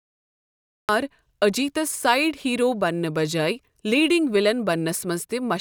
کمار اجیٖتَس side hero بننہٕ بجایۍ 'لیڈنگ ولن' بننَس منٛز تہِ